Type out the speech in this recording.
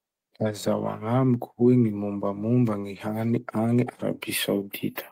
Lazao agnamiko hoe gny mombamomba gny hany agny Arabi Saodita?